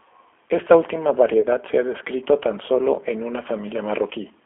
Esta última variedad se ha descrito tan solo en una familia marroquí.